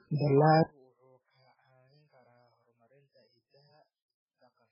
Dalaggu wuxuu kaa caawin karaa horumarinta hidaha dhaqanka.